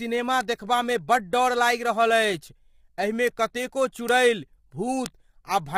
Cinema देखबामे बड्ड डर लागि रहल अछि। एहिमे कतेको चुड़ैल, भूत, आ